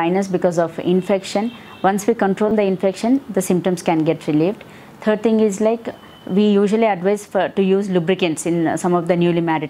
dryness because of infection, once we control the infection, the symptoms can get relieved. Third thing is like we usually advise for, to use lubricants in some of the newly married